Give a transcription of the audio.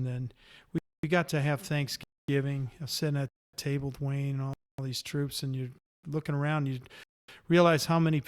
then we got to have Thanksgiving. Uh, sitting at a table with Wayne and all these troops, and you're looking around, you realize how many